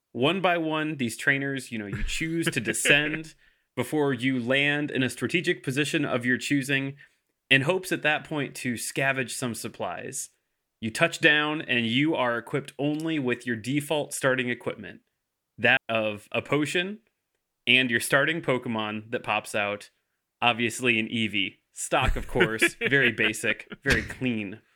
one by one, these trainers, you know, you choose to descend before you land in a strategic position of your choosing in hopes at that point to scavenge some supplies. You touch down and you are equipped only with your default starting equipment that of a potion and your starting Pokemon that pops out. Obviously, an Eevee. Stock, of course, very basic, very clean.